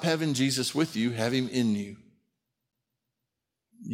having Jesus with you, have him in you.